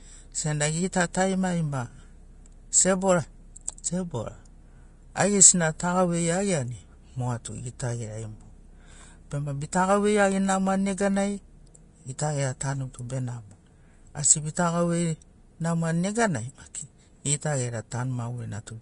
senagi kara ta nova goraia botoni neganai asi